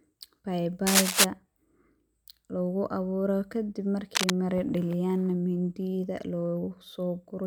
baybayda logu awuuro, kadib markii mira dhaliyaan na mindida logu soo guro